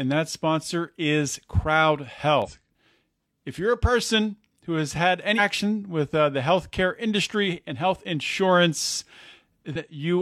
and that sponsor is Crowd Health. If you're a person who has had any interaction with uh, the healthcare industry and health insurance, then you